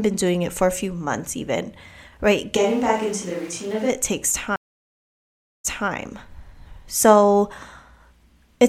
been doing it for a few months, even, right? Getting back into the routine of it takes time. So it's